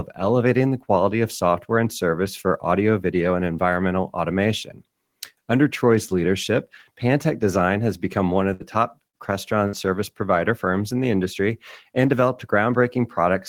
of elevating the quality of software and service for audio, video, and environmental automation. Under Troy's leadership, Pantech Design has become one of the top Crestron service provider firms in the industry and developed groundbreaking products